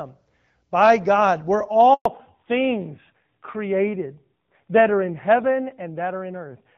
by God, were all things created that are in heaven and that are in earth